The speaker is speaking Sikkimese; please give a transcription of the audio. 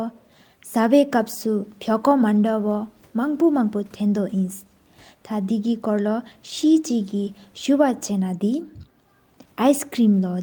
སབཱའི་ཀབ་ཨེའུ་ པྷོ་ཀོོ་མཱན་ དཱོ་ཝའོ། མང་པོ་ མང་པོ་ ཐེ་ནདོ་ནི། ཐ་དེ་གི་ ཀོར་ལོ་སེ་ཆི་གི་ ཀོར་ལོ་ སུ་བ་ཆེ་ན་དི། ཨེའི་སི་ ཀྲི་ུམ་སིང་ངའི་ལོ་